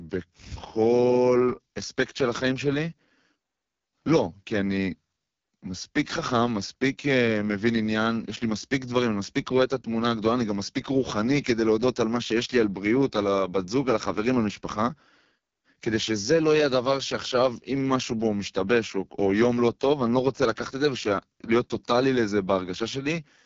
בכל אספקט של החיים שלי? לא, כי אני מספיק חכם, מספיק uh, מבין עניין, יש לי מספיק דברים, אני מספיק רואה את התמונה הגדולה, אני גם מספיק רוחני כדי להודות על מה שיש לי, על בריאות, על הבת זוג, על החברים, על משפחה. כדי שזה לא יהיה הדבר שעכשיו, אם משהו בו משתבש או, או יום לא טוב, אני לא רוצה לקחת את זה ולהיות טוטאלי לזה בהרגשה שלי,